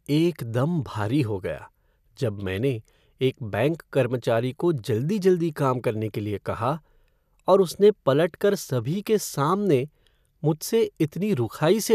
एकदम भारी हो गया जब मैंने एक बैंक कर्मचारी को जल्दी जल्दी काम करने के लिए कहा, और उसने पलटकर सभी के सामने मुझे इतनी रुखाई से